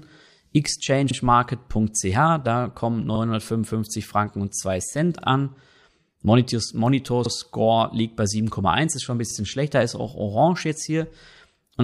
exchangemarket.ch, da kommen 955 Franken und 2 Cent an. Monitors, Monitor Score liegt bei 7,1, ist schon ein bisschen schlechter, ist auch orange jetzt hier. Und